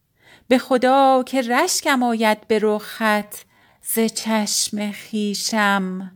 به خدا که رشکم آید به رخت ز چشم خیشم